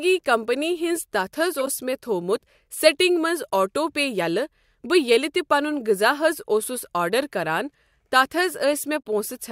company ہٕنٛز تتھ حض اوس مےٚ تھوومُت سیٹنٛگ منٛز آٹو پے یلہٕ بہٕ ییٚلہِ تہِ پنُن غذا حض اوسُس آرڈر کران تتھ حض ٲسۍ مےٚ پونٛسہٕ